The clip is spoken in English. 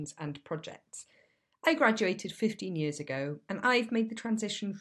and projects. I graduated 15 years ago and I've made the transition